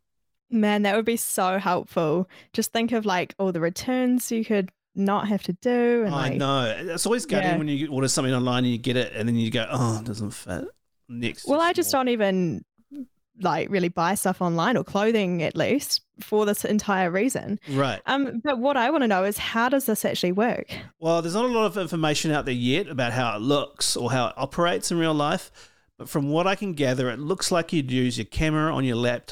Man, that would be so helpful. Just think of like all the returns you could not have to do. And I like, know. It's always gutting yeah. when you order something online and you get it and then you go, oh, it doesn't fit. Next. Well, I just more. don't even like really buy stuff online or clothing at least for this entire reason. Right. Um, but what I want to know is how does this actually work? Well, there's not a lot of information out there yet about how it looks or how it operates in real life. But from what I can gather, it looks like you'd use your camera on your laptop